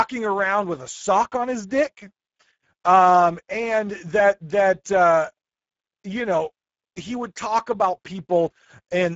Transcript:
around with a sock on his dick, um, and that that uh, you know he would talk about people in